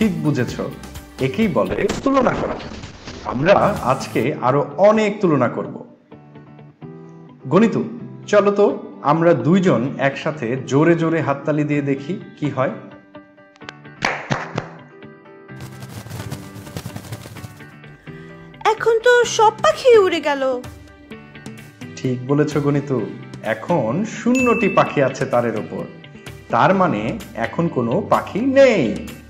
ঠিক বুঝেছ একেই বলে তুলনা করা আমরা আজকে আরো অনেক তুলনা করব গণিত চলো তো আমরা দুইজন একসাথে জোরে জোরে হাততালি দিয়ে দেখি কি হয় এখন তো সব পাখি উড়ে গেল ঠিক বলেছ গণিত এখন শূন্যটি পাখি আছে তারের ওপর তার মানে এখন কোনো পাখি নেই